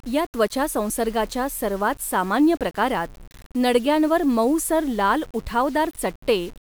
या त्वचा संसर्गाच्या सर्वात सामान्य प्रकारात, नडग्यांवर मऊसर लाल उठावदार चट्टे